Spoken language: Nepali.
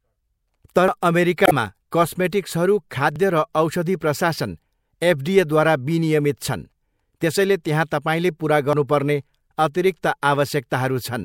तर अमेरिकामा, कस्मेटिक्सहरू खाद्य र औषधि प्रशासन, एफडिएद्वारा विनियमित छन्, त्यसैले त्यहाँ तपाईँले पुरा गर्नु पर्ने अतिरिक्त आवश्यकताहरू छन्।